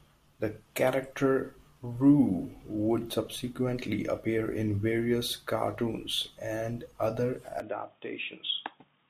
The character Roo would subsequently appear in various cartoons and other adaptations.